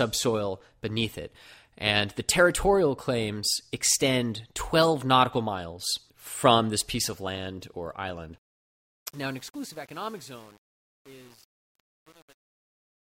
subsoil beneath it. And the territorial claims extend 12 nautical miles from this piece of land or island. Now, an exclusive economic zone is a little bit different.